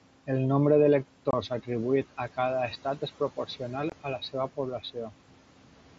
El nombre d'electors atribuït a cada estat és proporcional a la seva població.